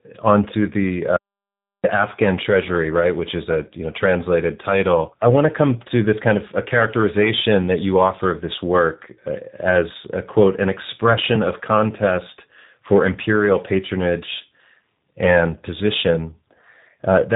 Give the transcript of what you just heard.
onto the uh, the Afghan Treasury, right, which is a you know translated title. I want to come to this kind of a characterization that you offer of this work uh, as a quote an expression of contest for imperial patronage and position. Uh, that